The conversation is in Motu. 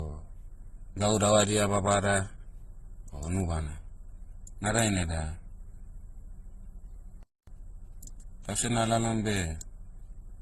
O, gau davadia babada, o unu bana. Na dainai da, lause nalalom beh,